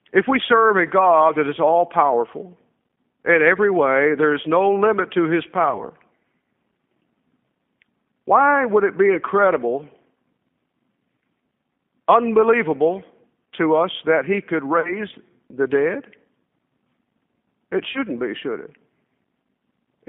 If we serve a God that is all powerful in every way, there is no limit to his power, why would it be incredible, unbelievable to us that he could raise the dead? It shouldn't be, should it?